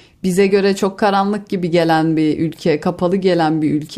bize göre çok karanlık gibi gelen bir ülke, kapalı gelen bir ülke